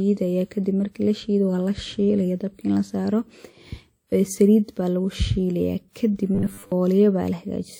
kadibna marki lashido walashilaya dabka inti lasaro aya salid lugushilaya kadibna foliyo aya lahagajisanaya,